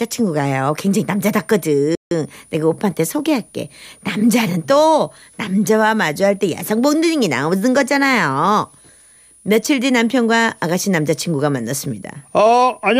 남자친구가요. 굉장히 남자답거든. 내가 오빠한테 소개할게. 남자는 또 남자와 마주할 때 야성 상드능게 나오는 거잖아요. 며칠 뒤 남편과 아가씨 남자친구가 만났습니다. 어,